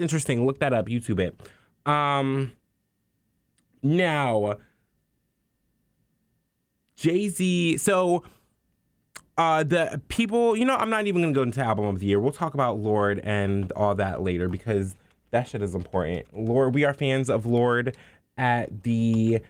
interesting. Look that up, YouTube it. Um, now, Jay Z. So, uh, the people, you know, I'm not even gonna go into album of the year. We'll talk about Lorde and all that later because that shit is important. Lorde, we are fans of Lorde at the